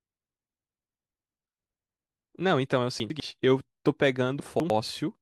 Não, então é o seguinte, eu tô pegando um fóssil